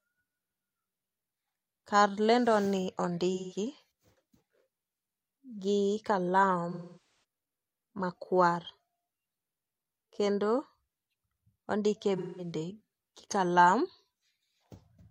Kar lendoni ondiki gi kalam makwar kendo ondike bende gi kalam